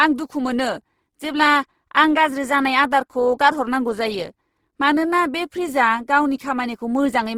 आं दुखु मोनो जेब्ला आं गाज्रि जानाय आदारखौ गारहरनांगौ जायो, मानोना बे फ्रिजआ गावनि खामानिखौ मोजाङै